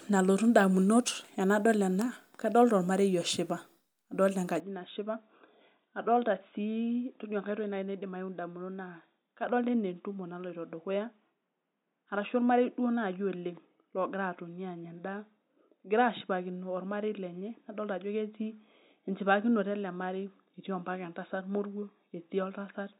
nalotu indamunot tenadol ena kadolita enaa ormare oshipa kadolita enaa entumo naloito dukuya arashuu ormare duo naaji oleng logiraa aatoni aanya endaa ketii ompaka entasat moruo ketii ompaka oltasat